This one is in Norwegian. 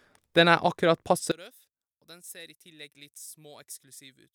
Den er akkurat passe røff, og den ser i tillegg litt småeksklusiv ut.